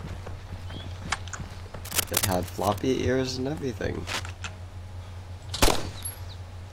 It had floppy ears and everything.